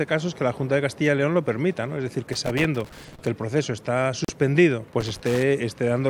caso es que la Junta de Castilla y León lo permita, ¿no? Es decir, que sabiendo que el proceso está suspendido, pues esté, esté dando